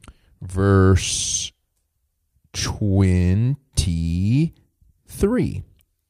verse 23.